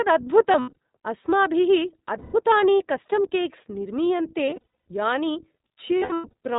अद्भुतम्, अस्माभिः अद्भुतानि कस्टम् केक्स् निर्मीयन्ते यानि चिरं